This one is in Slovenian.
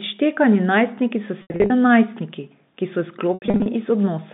Izštekani najstniki so seveda najstniki, ki so izklopljeni iz odnosa.